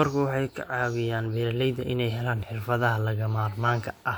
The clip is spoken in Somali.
waxay ka caawiyaan beeralayda inay helaan xirfadaha lagama maarmaanka ah.